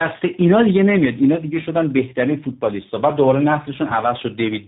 دست اینا دیگه نمیاد اینا دیگه شدن بهترین فوتبالیستا بعد دوباره نسلشون عوض شد دیوید